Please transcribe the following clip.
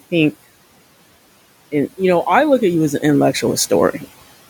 think, and you know, I look at you as an intellectual historian.